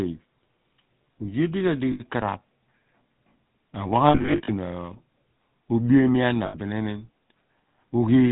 ghi ika raph rawa ghan retean oghiigh ana, ophemi